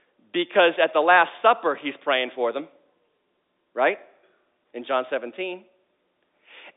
because at the Last Supper, he's praying for them, right? In John 17.